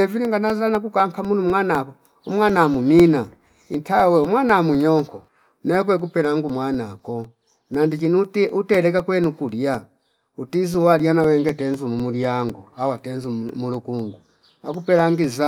vilevile nganazana kunka mulu mwana umwana munina intayawe umwana munyoko nayokwe kupelangu mwana ko nandinji nuti uteleka kwenu kulia utizu walia wenge tenzu mumuli yango awa tenzu mulukunda akupelangi